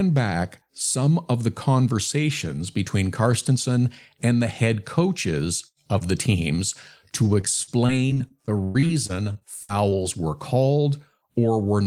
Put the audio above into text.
back some of the conversations between Karstensen and the head coaches of the teams to explain the reason fouls were called or were